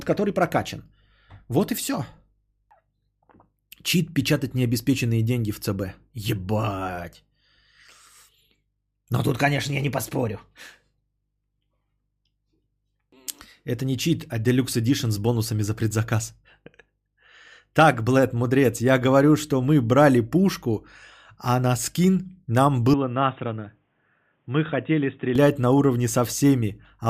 который прокачан. Вот и все. Чит печатать необеспеченные деньги в ЦБ. Ебать. Но тут, конечно, я не поспорю. Это не чит, а Deluxe Edition с бонусами за предзаказ. Так, Блэд мудрец, я говорю, что мы брали пушку, а на скин нам было насрано. Мы хотели стрелять на уровне со всеми, а